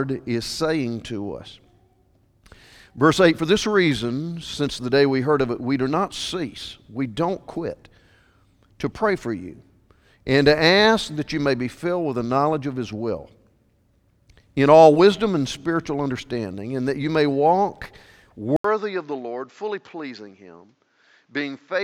is saying to us. Verse 8 For this reason, since the day we heard of it, we do not cease, we don't quit to pray for you and to ask that you may be filled with the knowledge of His will in all wisdom and spiritual understanding, and that you may walk worthy of the Lord, fully pleasing Him being, faith,